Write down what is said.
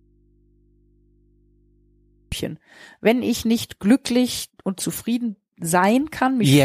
Sahnehäubchen. Wenn ich nicht glücklich und zufrieden sein kann, mich jetzt.